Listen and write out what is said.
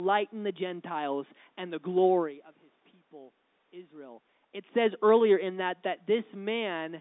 lighten the Gentiles and the glory of his people Israel. It says earlier in that that this man